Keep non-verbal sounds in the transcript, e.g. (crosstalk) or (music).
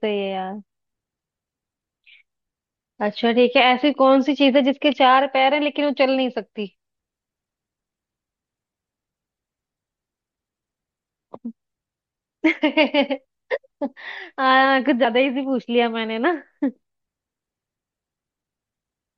सही है यार अच्छा ठीक है ऐसी कौन सी चीज है जिसके चार पैर हैं लेकिन वो चल नहीं सकती (laughs) आ, कुछ ज्यादा इजी पूछ लिया मैंने ना